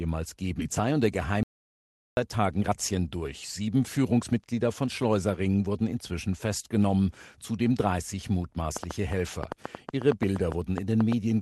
jemals geben Polizei und der Geheimdienst seit Tagen Razzien durch. Sieben Führungsmitglieder von Schleuserringen wurden inzwischen festgenommen, zudem 30 mutmaßliche Helfer. Ihre Bilder wurden in den Medien